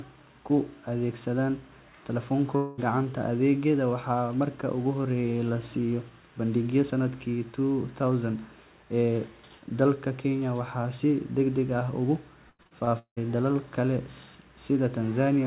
kuna kaydsadaan taleefankooda gacanta. Adeegan waxaa markii ugu horeysay la soo bandhigay sanadkii two thousand ee dalka Kenya, waxaana si degdeg ah ugu faafay dalal kale sida Tanzania,